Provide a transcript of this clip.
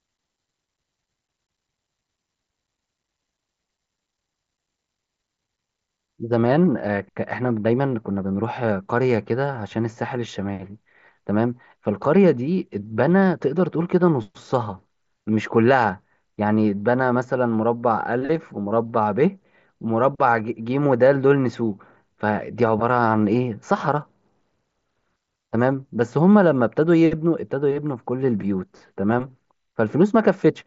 زمان آه، ك- احنا دايما كنا بنروح آه، قريه كده عشان الساحل الشمالي تمام فالقريه دي اتبنى تقدر تقول كده نصها مش كلها يعني اتبنى مثلا مربع الف ومربع ب ومربع ج- جيم ودال دول نسوه فدي عباره عن ايه صحراء تمام بس هما لما ابتدوا يبنوا ابتدوا يبنوا في كل البيوت تمام فالفلوس ما كفتش